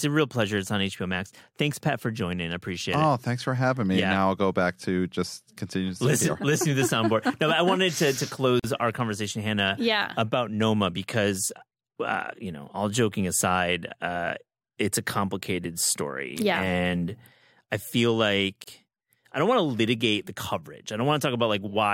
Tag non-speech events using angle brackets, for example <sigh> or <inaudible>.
a real pleasure. It's on HBO Max. Thanks, Pat, for joining. I appreciate it. Oh, thanks for having me. Yeah. Now I'll go back to just continuously to listen listen to the <laughs> soundboard. no, I wanted to to close our conversation, Hannah. Yeah. about Noma because uh, you know, all joking aside, uh, it's a complicated story. Yeah, and I feel like I don't want to litigate the coverage. I don't want to talk about like why